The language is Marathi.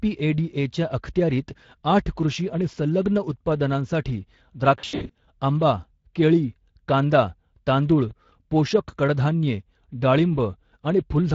एपीएडीए च्या अखत्यारीत आठ कृषी आणि संलग्न उत्पादनांसाठी द्राक्षे, आंबा, केळी, कांदा, तांदूळ, पोषक कडधान्ये, डाळिंब आणि